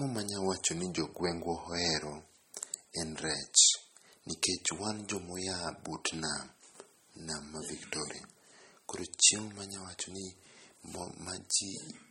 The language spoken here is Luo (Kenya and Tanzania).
manyawacho ni jogwengwa ohero en rech, nikech wan jomoya but nam, nam ma Victoria. Koro chiemo manyawachoni